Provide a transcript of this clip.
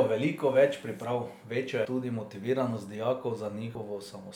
veliko več priprav, večja tudi motiviranost dijakov za njihovo